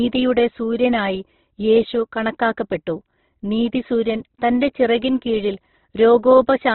നീതിയുടെ സൂര്യൻ ആയി യേശു കണക്കാക്കപ്പെട്ടു, നീതിസൂര്യൻ തന്റെ ചിറകിൻ കീഴിൽ രോഗോപശാന്തിയോടു